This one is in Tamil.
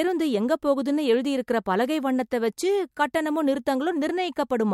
பேருந்து எங்க போகுதுன்னு எழுதி இருக்குற பலகை வண்ணத்த வச்சு கட்டணமும் நிறுத்தங்களும் நிர்ணயிக்கப் படுமா?